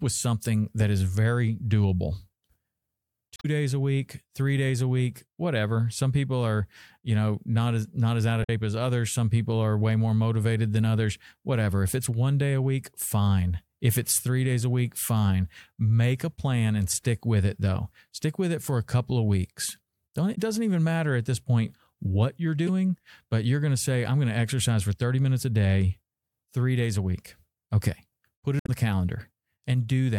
with something that is very doable. Two days a week, three days a week, whatever. Some people are, you know, not as not as out shape as others. Some people are way more motivated than others. Whatever. If it's one day a week, fine. If it's three days a week, fine. Make a plan and stick with it though. Stick with it for a couple of weeks. Don't, doesn't even matter at this point what you're doing, but you're going to say, I'm going to exercise for 30 minutes a day, three days a week. Okay. Put it the calendar and do